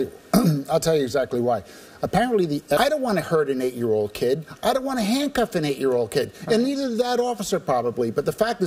you I'll tell you exactly why. Apparently, the I don't want to hurt an eight-year-old kid. I don't want to handcuff an eight-year-old kid, right. and neither did that officer probably. But the fact is,